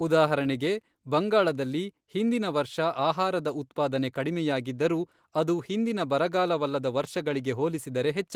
ಉದಾಹರಣೆಗೆ, ಬಂಗಾಳದಲ್ಲಿ, ಹಿಂದಿನ ವರ್ಷ ಆಹಾರದ ಉತ್ಪಾದನೆ ಕಡಿಮೆಯಾಗಿದ್ದರೂ, ಅದು ಹಿಂದಿನ ಬರಗಾಲವಲ್ಲದ ವರ್ಷಗಳಿಗೆ ಹೋಲಿಸಿದರೆ